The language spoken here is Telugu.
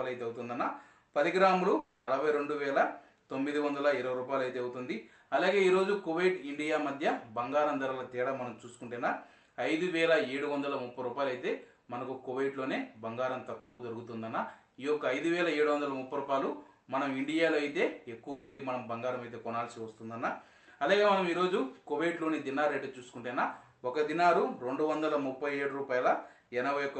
అయితే అవుతుందన్న పది గ్రాములు నలభై రెండు వేల తొమ్మిది వందల ఇరవై రూపాయలు అయితే అవుతుంది అలాగే ఈరోజు కువైట్ ఇండియా మధ్య బంగారం ధరల తేడా మనం చూసుకుంటేనా ఐదు వేల ఏడు వందల ముప్పై రూపాయలు అయితే మనకు కువైట్లోనే బంగారం తక్కువ దొరుకుతుందన్న ఈ యొక్క ఐదు వేల ఏడు వందల ముప్పై రూపాయలు మనం ఇండియాలో అయితే ఎక్కువ మనం బంగారం అయితే కొనాల్సి వస్తుందన్న అలాగే మనం ఈరోజు కువైట్లోని దినార్ రేటు చూసుకుంటేనా ఒక దినారు రెండు వందల ముప్పై ఏడు రూపాయల ఎనభై ఒక్క